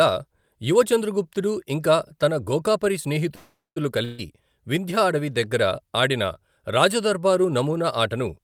యువ చంద్రగుప్తుడు ఇంకా తన గోకాపరి స్నేహితులు కలిసి వింధ్యా అడవి దగ్గర ఆడిన రాజదర్బారు నమూనా ఆటను